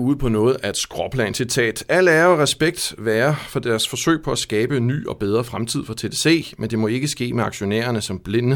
ude på noget af et skråplan. Citat. Al ære og respekt være for deres forsøg på at skabe en ny og bedre fremtid for TDC, men det må ikke ske med aktionærerne som blinde